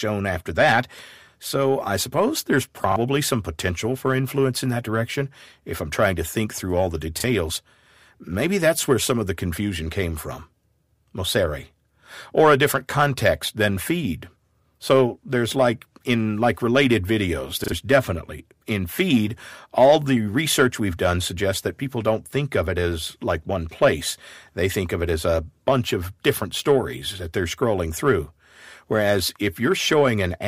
shown after that. So I suppose there's probably some potential for influence in that direction if I'm trying to think through all the details. Maybe that's where some of the confusion came from. Mosseri, Or a different context than feed. So there's like in like related videos, there's definitely in feed, all the research we've done suggests that people don't think of it as like one place. They think of it as a bunch of different stories that they're scrolling through. Whereas if you're showing an